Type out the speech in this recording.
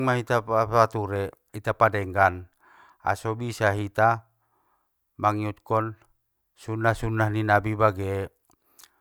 ma ita pature, ita padenggan, anso bisa hita mangiutkon sunnah sunnah ni nabi bagen!,